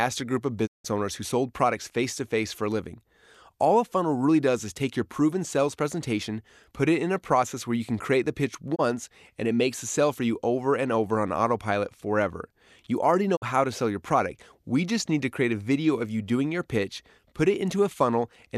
asked a group of business owners who sold products face to face for a living all a funnel really does is take your proven sales presentation, put it in a process where you can create the pitch once and it makes the sale for you over and over on autopilot forever. You already know how to sell your product. We just need to create a video of you doing your pitch, put it into a funnel,